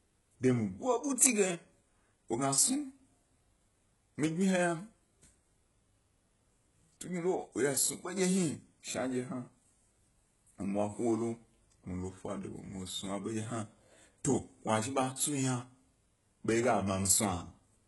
ke mi go eḃbuti ge, wo gna snu mi gni he yan, tugni lo gnu ḃo hni shandye hna, mi bwa ku ewo lo mi lo fa de wo yi mi snu aḃondye hna, to wa zhi ḃa tsu ba rig a bmi mi snu